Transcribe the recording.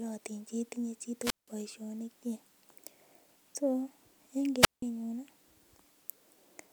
chetinye chitugul boisionik kyik so en kerenyun ih